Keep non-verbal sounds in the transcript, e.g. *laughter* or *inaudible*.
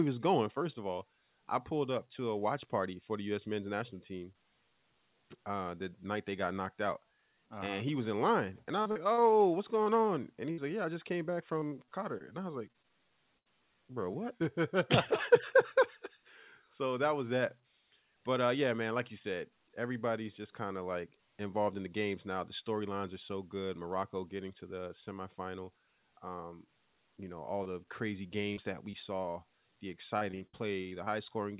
he was going. First of all, I pulled up to a watch party for the U.S. men's national team. Uh, the night they got knocked out, uh-huh. and he was in line, and I was like, "Oh, what's going on?" And he's like, "Yeah, I just came back from Qatar," and I was like, "Bro, what?" *laughs* *laughs* so that was that. But uh, yeah, man, like you said, everybody's just kind of like involved in the games now. The storylines are so good. Morocco getting to the semifinal. Um, you know, all the crazy games that we saw, the exciting play, the high scoring